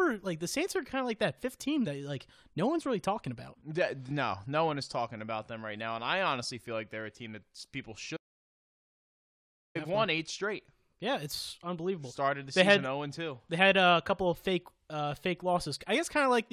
never like the Saints are kind of like that fifth team that like no one's really talking about. no, no one is talking about them right now, and I honestly feel like they're a team that people should definitely. won eight straight. Yeah, it's unbelievable. Started the they season had, 0 and 2. They had a couple of fake uh, fake losses. I guess kind of like